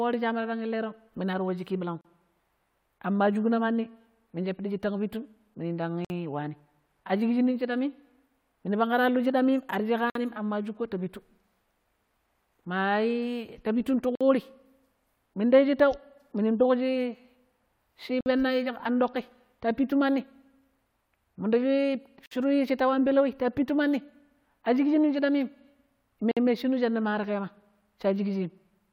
foori mira iiwa shiƙƙi ɓirangm, aaam ma shuƙna mandi minje piɗi shitang pittun minu ndang wwani a shiƙshi nog chiɗamim minu peneg aluu chiɗamim aam ma shuƙƙo ta pittu, maii ta pittun ti ƙuriimin ta yushittau minu tuƙƙu minje an ɗokƙii ta pittu mandi, minda shuru shittau anii peleuwi ari muranim mommo shinu shinns mariƙe ma sha shiƙshim.